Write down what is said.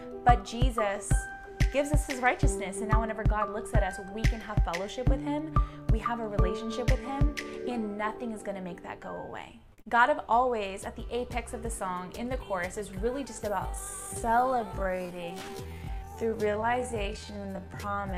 but Jesus gives us his righteousness. And now, whenever God looks at us, we can have fellowship with him, we have a relationship with him, and nothing is going to make that go away. God of Always at the apex of the song in the chorus is really just about celebrating the realization and the promise